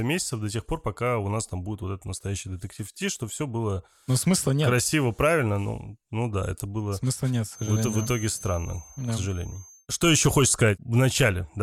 месяцев до тех пор, пока у нас там будет вот этот настоящий детектив Ти, что все было... Ну смысла нет. Красиво, правильно, но, ну, ну да, это было... Смысла нет, к сожалению. В, в итоге странно, да. к сожалению. Что еще хочешь сказать в начале?